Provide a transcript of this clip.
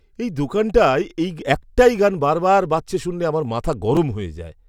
এই দোকানটায় এই একটাই গান বারবার বাজছে শুনলে আমার মাথা গরম হয়ে যায়।